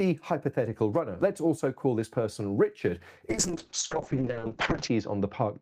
the hypothetical runner, let's also call this person Richard, isn't scoffing down patties on the park